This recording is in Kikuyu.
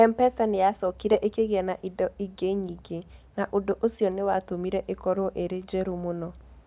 M-PESA nĩ yacokire ĩkĩgĩa na indo ingĩ nyingĩ, na ũndũ ũcio nĩ watũmire ĩkorũo ĩrĩ njerũ mũno.